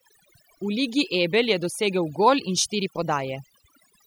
V Ligi Ebel je dosegel gol in štiri podaje.